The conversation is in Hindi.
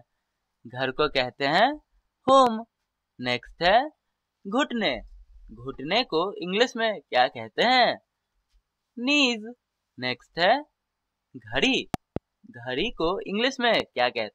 घर को कहते हैं होम नेक्स्ट है घुटने घुटने को इंग्लिश में क्या कहते हैं नीज नेक्स्ट है घड़ी घड़ी को इंग्लिश में क्या कहते